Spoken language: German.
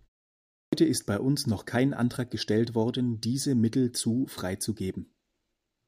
heute ist bei uns noch kein Antrag gestellt worden, diese Mittel zu freizugeben.